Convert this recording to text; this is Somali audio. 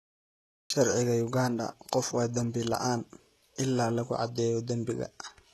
Sharciga Uganda, qof waa dambi la'aan ilaa lagu caddeeyo dambiga.